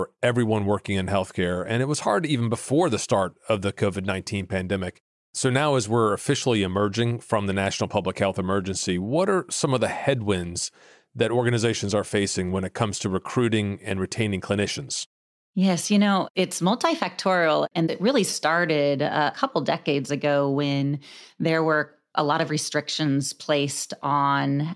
everyone working in healthcare, and it was hard even before the start of the COVID 19 pandemic. So, now as we're officially emerging from the national public health emergency, what are some of the headwinds that organizations are facing when it comes to recruiting and retaining clinicians? Yes, you know, it's multifactorial. And it really started a couple decades ago when there were a lot of restrictions placed on